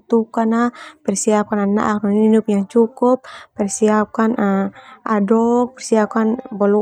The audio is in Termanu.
butuhkan, persiapkan nanaak nininuk yang cukup, persiapkan adok, persiapkan boloas